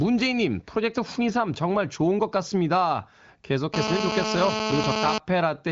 문재인님 프로젝트 훈이삼 정말 좋은 것 같습니다. 계속했으면 좋겠어요. 그리고 저 카페 라떼